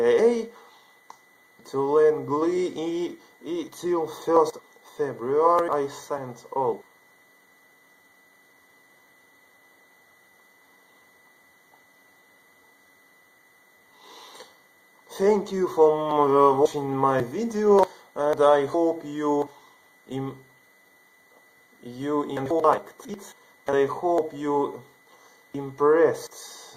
CIA to Langley until 1st February. I sent all. Thank you for watching my video and I hope you you liked it and I hope you impressed